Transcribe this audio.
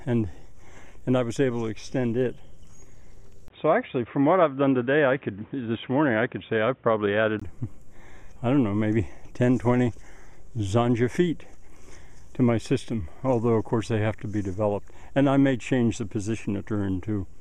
and, and I was able to extend it. So actually, from what I've done today, I could, this morning, I could say I've probably added, I don't know, maybe 10, 20 Zanja feet to my system, although of course they have to be developed. And I may change the position of turn too.